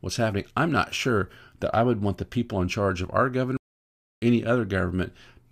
what's happening. I'm not sure that I would want the people in charge of our government any other government